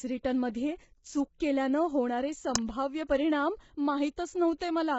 रिटर्नमध्ये चूक केल्यानं होणारे संभाव्य परिणाम माहीतच नव्हते मला.